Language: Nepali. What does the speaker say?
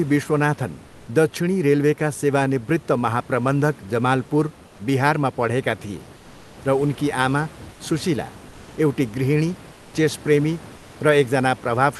विश्वनाथन, दक्षिणी रेलवेका सेवानिवृत्त महाप्रबन्धक, जमालपुर, बिहारमा पढेका थिए र उनकी आमा, सुशीला, एउटी गृहिणी, चेस प्रेमी र एकजना